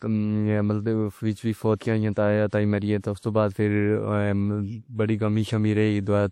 تک نہ ملتے ہوئے۔ فوت کیا جاتا ہے مرے تو بعد پھر بڑی کمی شمع ری